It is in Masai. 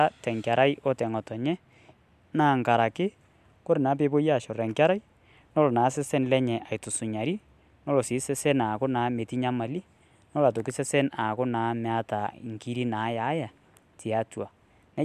te nkerai o te ng'otonye naa nkaraki kore naa pee epoi ashor nkerai nelo naa osesen lenye aitusunyari, nelo naa sesen aaku metii naa nyamali, nelo atoki sesen aaku meeta nkiri nayaaya tiatua.